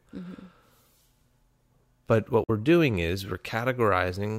Mm-hmm. But what we're doing is we're categorizing